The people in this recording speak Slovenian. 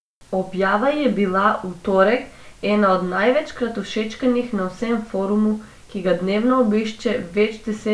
Objava je bila v torek ena od največkrat všečkanih na vsem forumu, ki ga dnevno obišče več deset